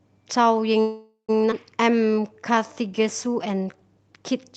Zhou Ying M Karthigesu and Kit